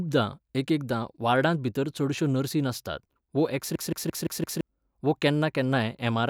खुबदां, एकेकदां, वार्डांत भितर चडश्यो नर्सी नासतात, वो एक्सरे वो केन्ना केन्नाय एम.आर.आय.